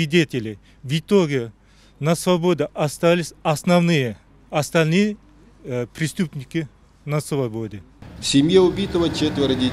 свидетелей. В итоге на свободе остались основные, остальные э, преступники на свободе. В семье убитого четверо